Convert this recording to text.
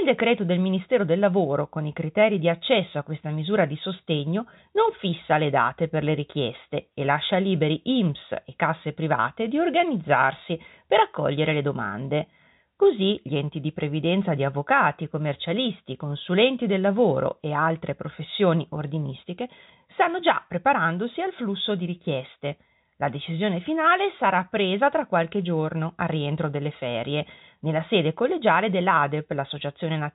Il decreto del Ministero del Lavoro, con i criteri di accesso a questa misura di sostegno, non fissa le date per le richieste e lascia liberi IMSS e casse private di organizzarsi per accogliere le domande. Così gli enti di previdenza di avvocati, commercialisti, consulenti del lavoro e altre professioni ordinistiche stanno già preparandosi al flusso di richieste – la decisione finale sarà presa tra qualche giorno, al rientro delle ferie, nella sede collegiale dell'ADEP, l'Associazione